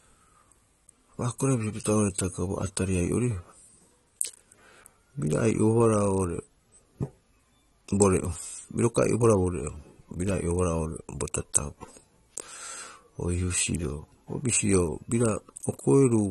Paakora pita hitaka oo'ore bisio, bo atari ai'oriba bira ai'obohara oo'ore bore'u, bira uka ai'obohara bo re'u. Bira ai'obohara oo're bo tatabu. O ii husuroo, o bisio biraa o koeruu